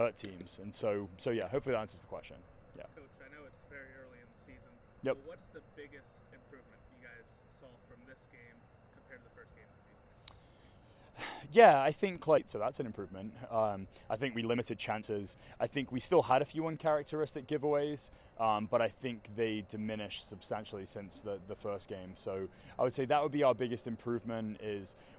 hurt teams. And so, so yeah, hopefully that answers the question. Yeah. Coach, I know it's very early in the season. Yep. what's the biggest yeah, I think like sheet, so that's an improvement. Um, I think we limited chances. I think we still had a few uncharacteristic giveaways, um, but I think they diminished substantially since the, the first game. So I would say that would be our biggest improvement. Is